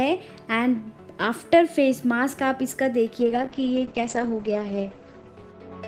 है and after face mask आप इसका देखिएगा कि ये कैसा हो गया है